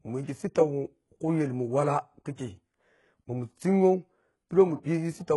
muyigi sittaumun kheyel mun walla khikye mamunsingwo pidhi wah munyigi sintaumun